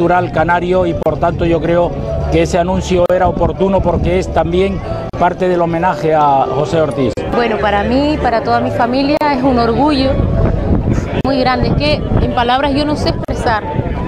cultural canario y por tanto yo creo que ese anuncio era oportuno porque es también parte del homenaje a José Ortiz. Bueno, para mí, para toda mi familia es un orgullo muy grande, es que en palabras yo no sé expresar